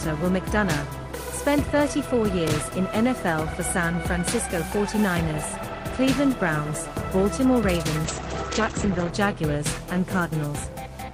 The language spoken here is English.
Will McDonough, spent 34 years in NFL for San Francisco 49ers, Cleveland Browns, Baltimore Ravens, Jacksonville Jaguars, and Cardinals.